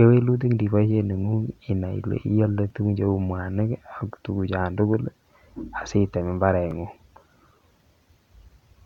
kewelutik ndiboishen nengung ina Ile iole tukun che mwanik kii ak tukuk chon tukul lii asitem imbarenguny.